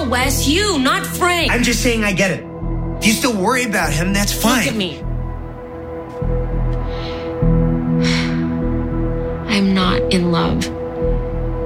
Wes? You, not Frank. I'm just saying I get it. If you still worry about him, that's fine. Look at me.